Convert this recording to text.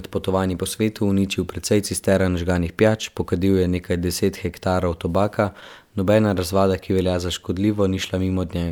med potovanji po svetu uničil precej cistern žganih pijač, pokadil je nekaj deset hektarov tobaka, nobena razvada, ki velja za škodljivo, ni šla mimo